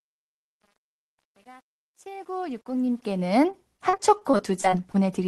응원할게요. 제가 7960님께는 핫초코 두 잔